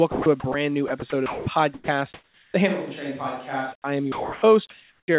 Welcome to a brand new episode of the podcast, the Hamilton Trained Podcast. I am your host, Jared